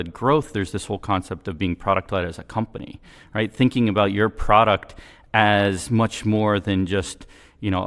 led growth, there's this whole concept of being product led as a company, right? Thinking about your product as much more than just you know